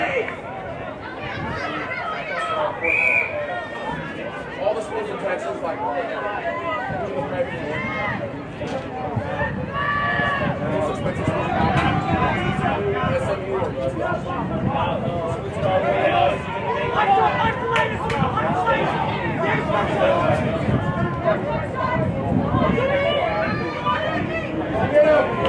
all the schools in Texas like